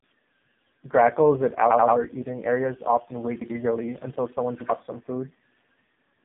Grackles at outdoor eating areas often wait eagerly until someone drops some food.